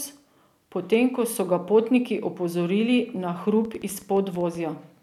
potem ko so ga potniki opozorili na hrup iz podvozja.